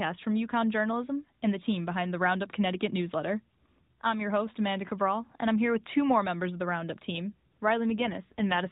from UConn Journalism and the team behind the Roundup Connecticut newsletter. I'm your host, Amanda Cabral, and I'm here with two more members of the Roundup team, Ryley McGinnis and Madison